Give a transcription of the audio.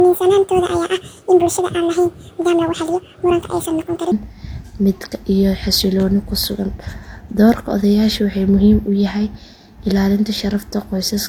Aaminsanaantooda ayaa ah in bulsho aan lahayn nidaam lagu xalliyo muranka aysan noqon karin mid nabad iyo xasilooni ku sugan. Doorka odayaashu wuxuu muhiim u yahay ilaalinta sharafta qoysaska